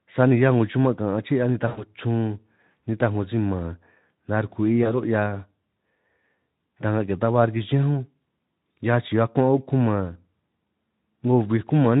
sani ñan 'ngo chuman' kan' aché nitaj chun nitaj 'ngo si man ta rukwi'i 'hia ro' 'hia ta'nga ke ta ba riki chiñán únj, hiaj achiij akuan' oj kuman 'ngo bij kuman